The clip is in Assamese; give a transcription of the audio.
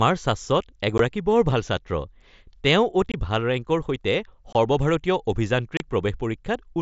আমাৰ শাশ্বত এগৰাকী বৰ ভাল ছাত্ৰ! তেওঁ অতি ভাল ৰেংকৰ সৈতে সৰ্বভাৰতীয় অভিযান্ত্ৰিক প্ৰৱেশ পৰীক্ষাত